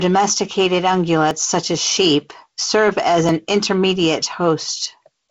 domesticated ungulates, such as sheep, serve as an intermediate host.